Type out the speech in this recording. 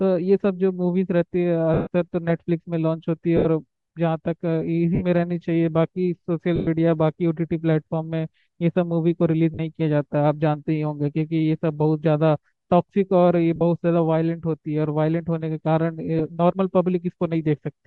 तो ये सब जो मूवीज रहती है अक्सर तो नेटफ्लिक्स में लॉन्च होती है और जहाँ तक इसी में रहनी चाहिए बाकी सोशल मीडिया बाकी ओटीटी प्लेटफॉर्म में ये सब मूवी को रिलीज नहीं किया जाता आप जानते ही होंगे क्योंकि ये सब बहुत ज़्यादा टॉक्सिक और ये बहुत ज़्यादा वायलेंट होती है और वायलेंट होने के कारण नॉर्मल पब्लिक इसको नहीं देख सकती